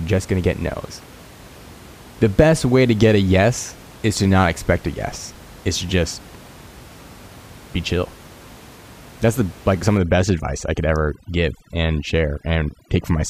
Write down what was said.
just going to get no's. The best way to get a yes is to not expect a yes. It's to just be chill. That's the like some of the best advice I could ever give and share and take for